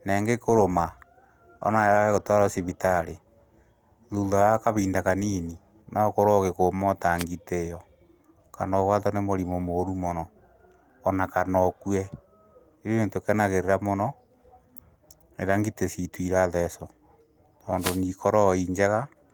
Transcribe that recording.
ne ĩngĩkũrũma ona wage gũtwarwo cibitarĩ thutha wa kabinda kanini noukorwo ũgĩkũũma ota ngitĩ ĩyo, kana ũgwatwo nĩ mũrimũ mũũru mũno ona kana ũkue, ithuĩ nĩtũkenagĩrĩra mũno rĩrĩa ngitĩ ciitũ irathecwa, tondũ nĩikorago ii njega